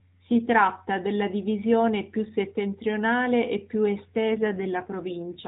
Si tratta della divisione più settentrionale e più estesa della provincia.